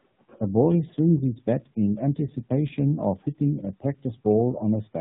A boy swings his bat in anticipation of hitting a practice ball on a